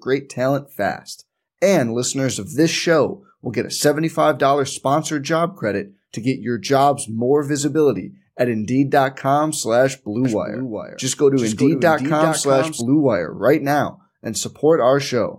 great talent fast. And listeners of this show will get a $75 sponsored job credit to get your jobs more visibility at indeed.com slash bluewire. Just go to indeed.com slash bluewire right now and support our show